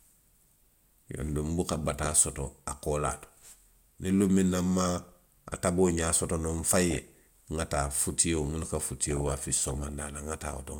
wolaŋ na nbuka bataa soto a koolaa. Niŋ luŋ miŋ na nmaŋ a tabiriňaa soto noo nfaŋ ye. nŋa taa futtio, nka futtio waafi somondaa la le, nŋa taa woto,